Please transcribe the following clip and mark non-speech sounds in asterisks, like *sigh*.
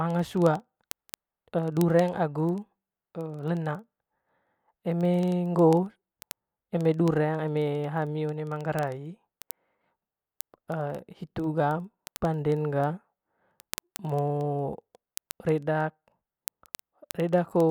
manga sua *hesitation* during agu lena eme ngoo eme during eme hami one mai manggarai hitun ga mo, *unintelligible* redak